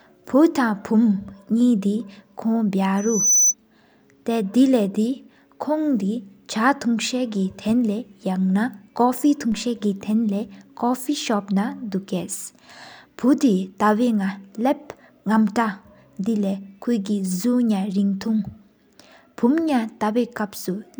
ཕུ་ཐང་ཕུམ་གཉིས་དི་ཁོང་བ་རུ། ཏེ་དེ་ལེ་དེ་དཀོན་གསར་གུ་ཐེན་ལེ། ཡ་ན་ཆུ་སྒོར་གུ་ཐེན་ལེ། ཆུ་སྒོར་ཚོང་རུ་དུ་ཁ་ཕུ་དེ་ཐར་འལེད་ལབ་སྟེ། ནམ་ཏ་དེ་ལེགས་གཡུ་ཡ་རིགས་ཐུང་། ཕུམ་ཡ་ཐེ་པཡི་ཁམ་སུ་ལབ་ཏེ་ཕལ་ཏ།